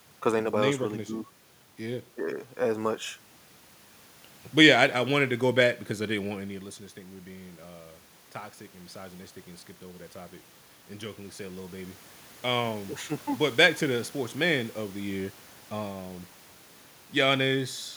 because ain't nobody else really do. Yeah. yeah, as much. But yeah, I, I, wanted to go back because I didn't want any listeners think we are being uh, toxic and misogynistic and skipped over that topic and jokingly said "little baby." Um, but back to the sportsman of the year, um, Giannis,